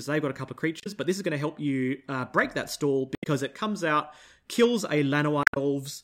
they've got a couple of creatures, but this is going to help you uh, break that stall because it comes out, kills a Llanowar elves,